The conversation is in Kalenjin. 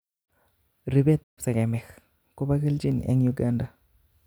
Ripetap segemik ko po kelchin en Uganda